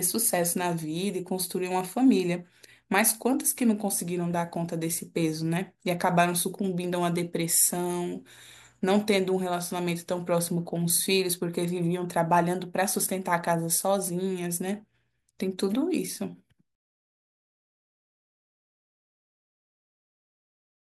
sucesso na vida e construir uma família. Mas quantas que não conseguiram dar conta desse peso, né? E acabaram sucumbindo a uma depressão, não tendo um relacionamento tão próximo com os filhos, porque viviam trabalhando para sustentar a casa sozinhas, né? Tem tudo isso.